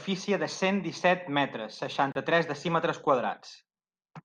superfície de cent disset metres, seixanta-tres decímetres quadrats.